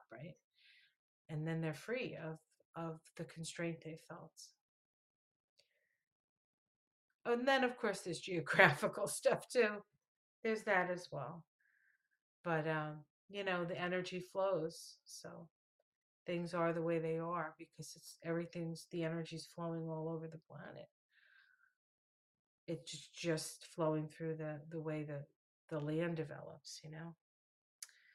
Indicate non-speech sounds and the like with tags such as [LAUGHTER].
right? And then they're free of of the constraint they felt. And then of course there's geographical [LAUGHS] stuff too. There's that as well. But um, you know, the energy flows, so things are the way they are because it's everything's the energy's flowing all over the planet it's just flowing through the the way that the land develops, you know?